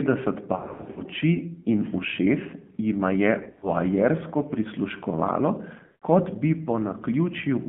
petdeset parov oči in ušes jima je voajersko prisluškovalo, kot bi po naključju